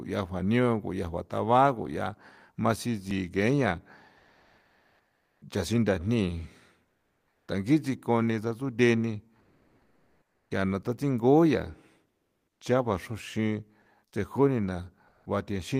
tjuyajua nio nguya ba thaba guya maxitsi yeña chasin nthajni tangi sikon nisa tsuthe ni ya na tha tsingo ya ncha guaxruxi tsejoni nagua thaxini